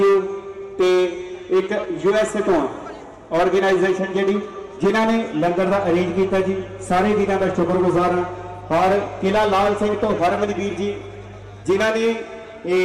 ਤੇ ਇੱਕ ਯੂਐਸਏ ਤੋਂ ਆਰਗੇਨਾਈਜੇਸ਼ਨ ਜਿਹੜੀ ਜਿਨ੍ਹਾਂ ਨੇ ਲੰਗਰ ਦਾ ਅਰੇਂਜ ਕੀਤਾ ਜੀ ਸਾਰੇ ਵੀਰਾਂ ਦਾ ਸ਼ੁਕਰਗੁਜ਼ਾਰ ਹਾਂ ਔਰ ਕਿਲਾ ਲਾਲ ਸਿੰਘ ਤੋਂ ਹਰਮਨਵੀਰ ਜੀ ਜਿਨ੍ਹਾਂ ਨੇ